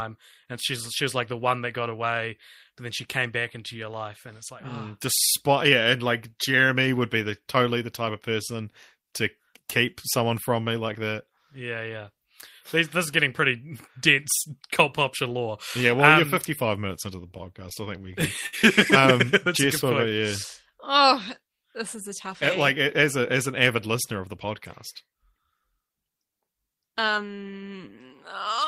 and she's she was like the one that got away, but then she came back into your life, and it's like, oh. despite yeah, and like Jeremy would be the totally the type of person to keep someone from me like that. Yeah, yeah. This, this is getting pretty dense cult pop lore. Yeah, well, um, you're 55 minutes into the podcast. I think we can. Um, that's Jess, a good point. About, Oh, this is a tough. Like as a as an avid listener of the podcast, um.